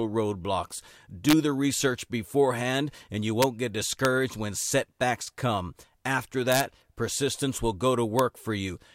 roadblocks. Do the research beforehand, and you won't get discouraged when setbacks come. After that, persistence will go to work for you.